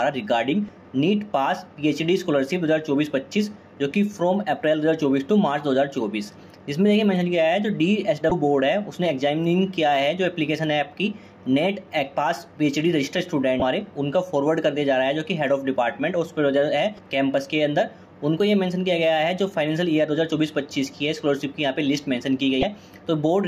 regarding NEET pass PhD scholarship 2024-25 जो कि from April दो टू मार्च दो जिसमें देखिए मैंशन किया है जो डी बोर्ड है उसने एग्जामिन किया है जो एप्लीकेशन है आपकी नेट एक पास पीएचडी रजिस्टर्ड स्टूडेंट हमारे उनका फॉरवर्ड कर दिया जा रहा है जो कि हेड ऑफ डिपार्टमेंट और पर है कैंपस के अंदर उनको ये मेंशन किया गया है जो फाइनेंशियल ईयर 2024-25 की है स्कॉलरशिप की यहाँ पे लिस्ट मेंशन की गई है तो बोर्ड